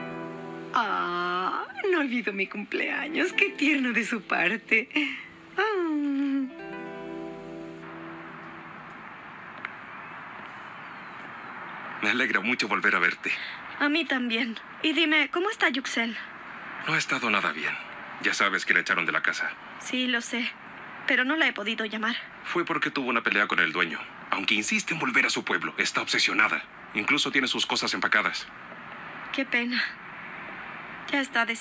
Ah, no olvido mi cumpleaños. Qué tierno de su parte. Ah. Me alegra mucho volver a verte. A mí también. Y dime, ¿cómo está Yuxel? No ha estado nada bien. Ya sabes que la echaron de la casa. Sí, lo sé. Pero no la he podido llamar. Fue porque tuvo una pelea con el dueño aunque insiste en volver a su pueblo. Está obsesionada. Incluso tiene sus cosas empacadas. Qué pena. Ya está